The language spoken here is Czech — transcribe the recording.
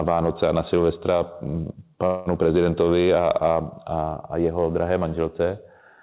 Vánoce a na Silvestra panu prezidentovi a, a, a, a jeho drahé manželce,